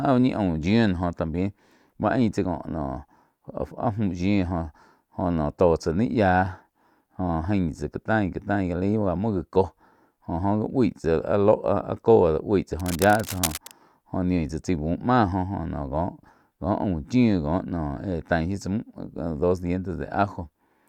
úh ñi aum yíu noh joh también báh ain tsáh có áh-áh muh yiu joh noh tóh tsáh ní yíah jóh ain tsá cá tain lai la ba muo gá kóh jóh óh gi ui tsáh lóh áh-áh co do ui tsá jo yiá tsáh joh niu tsá chai buh máh jo oh có-có aum chiu cóh éh tain shiu tsá mühh dos dientes de ajo